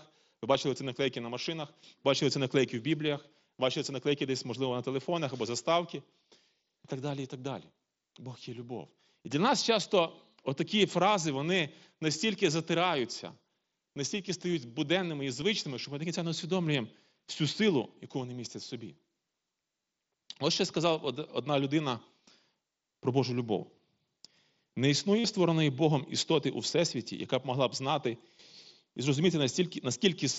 Ви бачили ці наклейки на машинах, бачили ці наклейки в Бібліях, бачили ці наклейки десь, можливо, на телефонах або заставки, і так далі. і так далі. Бог є любов. І для нас часто Отакі фрази вони настільки затираються, настільки стають буденними і звичними, що ми до кінця не усвідомлюємо всю силу, яку вони містять в собі. Ось що сказав одна людина про Божу любов. Не існує створеної Богом істоти у всесвіті, яка б могла б знати і зрозуміти, настільки, наскільки